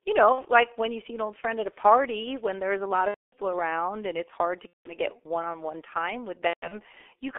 you know, like when you see an old friend at a party, when there's a lot of people around and it's hard to of get one on one time with them, you